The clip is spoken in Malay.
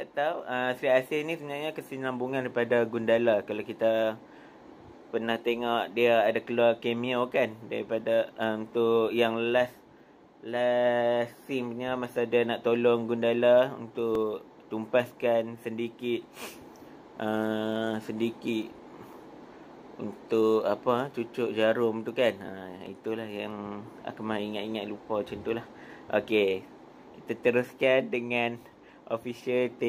tak tahu, uh, eh, Sri Asih ni sebenarnya kesinambungan daripada Gundala. Kalau kita pernah tengok dia ada keluar cameo kan daripada untuk um, yang last last scene punya masa dia nak tolong Gundala untuk tumpaskan sedikit uh, sedikit untuk apa cucuk jarum tu kan ha, itulah yang aku mah ingat-ingat lupa macam tu lah Okay kita teruskan dengan official